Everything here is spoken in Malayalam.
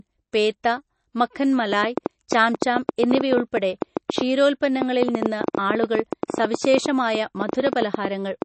പേത്ത, മഖൻ മലായ്, ചാംചാം എന്നിവയുൾപ്പെടെ ക്ഷീരോൽപ്പന്നങ്ങളിൽ നിന്ന് ആളുകൾ സവിശേഷമായ മധുരപലഹാരങ്ങൾ